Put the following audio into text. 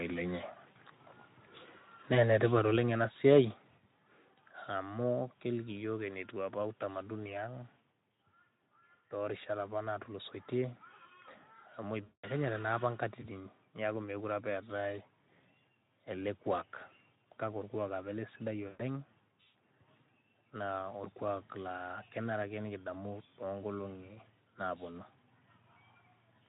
lenye nee enetipat oleng ena siai amu keliki iyiok enetiu apa utamaduni ang torishat apa natulusoitie amu ibelekenyate naa apa inkatitin niaku mekure apa eetae elekuak kake orkuak apa ele sidai oleng naa orkuak laa kenare ake nikidamu tonkolong'i naponu.